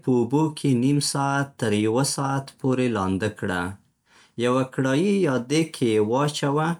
په اوبو کې نیم ساعت تر یوه ساعت پورې لانده کړه. یوه کړايي یا دیګ کې یې واچوه